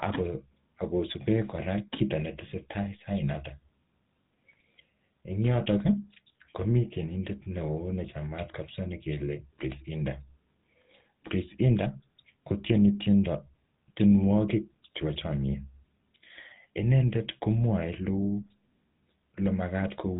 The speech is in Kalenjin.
ak kosubeen koraa kiit netesetai saait nooto , en yooton iih komii tyenineet neeoo nechamaat negele kristinda, kristinda kotyeni tyenwogiik chebo chomyeet, inendeet komwoee elemagaat kouu